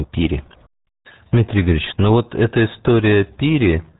Пири». Дмитрий Игоревич, ну вот эта история Пири,